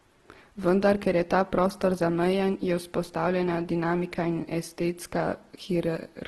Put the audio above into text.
Vendar ker je ta prostor zamejen, je vzpostavljena dinamika in estetska hierarhija.